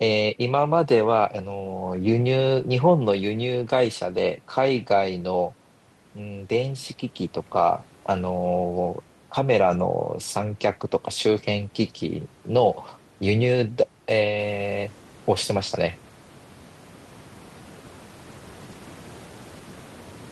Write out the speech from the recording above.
えー今までは、あの、輸入、日本の輸入会社で海外のうん、電子機器とか、あのーカメラの三脚とか周辺機器の輸入だ、えーをしてましたね。